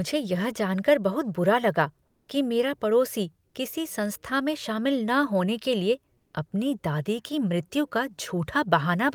मुझे यह जान कर बहुत बुरा लगा कि मेरा पड़ोसी किसी संस्था में शामिल न होने के लिए अपनी दादी की मृत्यु का झूठा बहाना